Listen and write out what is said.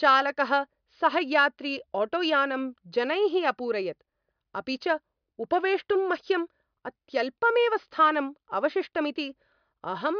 चालकः सहयात्रिआटोयानम् जनैः अपूरयत्, अपि च उपवेष्टुं मह्यं अत्यल्पमेव स्थानम् अवशिष्टमिति अहं